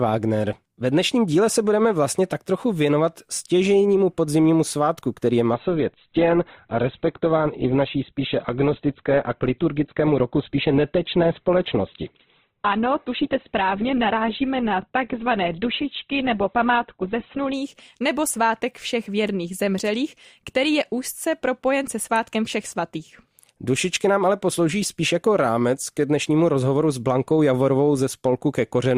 Wagner. Ve dnešním díle se budeme vlastně tak trochu věnovat stěžejnímu podzimnímu svátku, který je masově ctěn a respektován i v naší spíše agnostické a k liturgickému roku spíše netečné společnosti. Ano, tušíte správně, narážíme na takzvané dušičky nebo památku zesnulých nebo svátek všech věrných zemřelých, který je úzce propojen se svátkem všech svatých. Dušičky nám ale poslouží spíš jako rámec ke dnešnímu rozhovoru s Blankou Javorovou ze spolku ke kořenům,